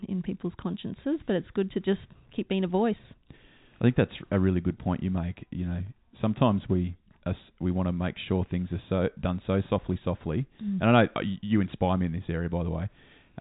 in people's consciences, but it's good to just keep being a voice. I think that's a really good point you make. You know, sometimes we we want to make sure things are so done so softly, softly. Mm. And I know uh, you inspire me in this area, by the way,